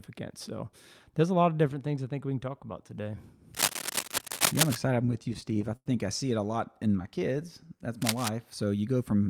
So, there's a lot of different things I think we can talk about today. Yeah, I'm excited. I'm with you, Steve. I think I see it a lot in my kids. That's my life. So you go from,